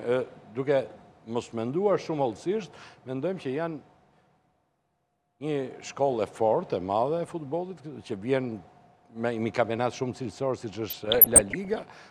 duke mos menduar shumë olësisht, mendojmë që janë një shkollë e fortë, e madhe e futbolit, që vjen me imi kabinat shumë cilësorë, si që është La Liga,